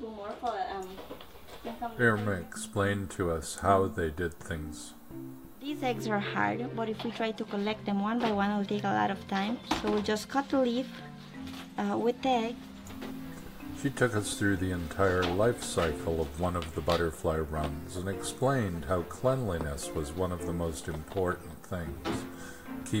blue morpho. Um, Irma explained to us how they did things. These eggs are hard, but if we try to collect them one by one, it'll take a lot of time. So we just cut the leaf uh, with the egg she took us through the entire life cycle of one of the butterfly runs and explained how cleanliness was one of the most important things,